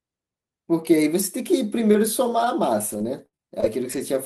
Porque aí você tem que primeiro somar a massa, né? É aquilo que você tinha